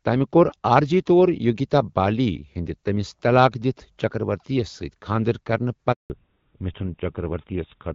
تمہِ كو٘ر عارضی طور یوگتا بالی ہندِ تمِس طلاق دِتھ چكرورتی ہس سۭتۍ خاندر كرنہٕ پتہٕ مِتھُن چكرورتی ہس